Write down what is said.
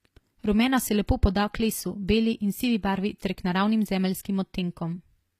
Rumena se lepo poda k lesu, beli in sivi barvi ter k naravnim zemeljskim odtenkom.